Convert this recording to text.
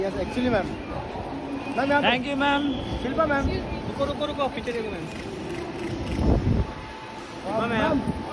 yes हाँ, actually ma'am ma'am thank you ma'am Shilpa ma'am रुको रुको रुको पीछे देखो मैम